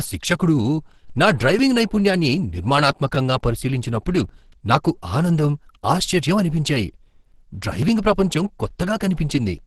శిక్షకుడు నా డ్రైవింగ్ నైపుణ్యాన్ని నిర్మాణాత్మకంగా పరిశీలించినప్పుడు నాకు ఆనందం, ఆశ్చర్యం అనిపించాయి. డ్రైవింగ్ ప్రపంచం కొత్తగా కనిపించింది.